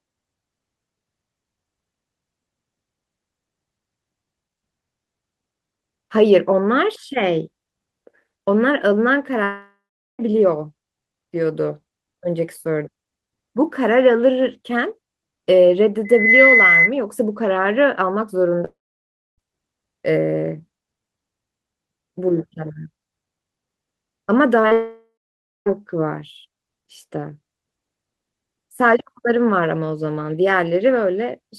Hayır, onlar şey, onlar alınan kararlara uymayabiliyor diyordu önceki soruda. Bu karar alırken e, reddedebiliyorlar mı yoksa bu kararı almak zorundalar e, bu ülkeler? Ama daimi hakkı var. İşte. Sadece onların var ama o zaman. Diğerleri böyle